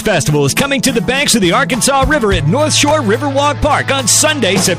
Festival is coming to the banks of the Arkansas River at North Shore Riverwalk Park on Sunday, September